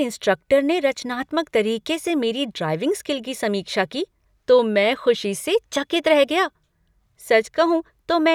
Instructor ने रचनात्मक तरीके से मेरी ड्राइविंग स्किल की समीक्षा की, तो मैं खुशी से चकित रह गया। सच कहूँ तो